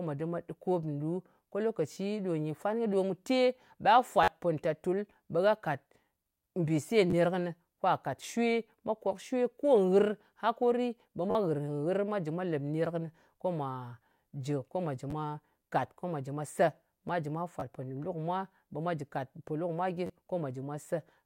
mwà dɨm mwa kòp nlu. Ko lokaci kòne nfwan kɨ ɗom te ɓe gha fwàt mpò ntàtul ɓa kàt mbise ner kɨnɨ. Kwà kat shwe. Mwa kòk shwe. Ko nghɨ hakori, ɓe mwa ghɨ̀r nghɨr mwa jɨ mwa lē ner kɨnɨ, ko mwa jɨ mwa kàt ko mwa jɨ mwa se. Mwa jɨ mwa fwat pò nɗin lu kɨ mwa, mwa jɨ mwa kàt pòlu kɨ mwa gyɨ, ko mwa jɨ mwa sē.